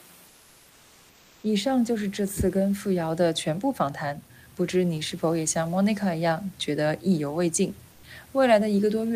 以上就是这次跟傅瑶的全部访谈。不知你是否也像 Monica 一样觉得意犹未尽？未来的一个多